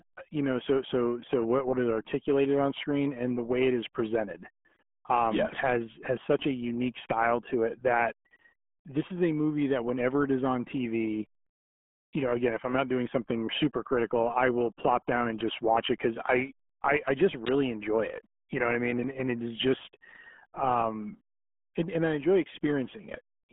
you know, so so so what what is articulated on screen and the way it is presented um, yes. has has such a unique style to it that this is a movie that whenever it is on TV, you know, again, if I'm not doing something super critical, I will plop down and just watch it because I, I, I just really enjoy it. You know what I mean? And and it is just, um, and and I enjoy experiencing it